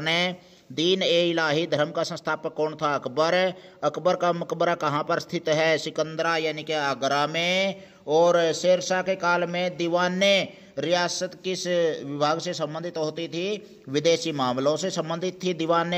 ने दीन ए इलाही धर्म का संस्थापक कौन था अकबर अकबर का मकबरा कहाँ पर स्थित है सिकंदरा यानी कि आगरा में और शेरशाह के काल में दीवान ने रियासत किस विभाग से संबंधित होती थी विदेशी मामलों से संबंधित थी दीवान ने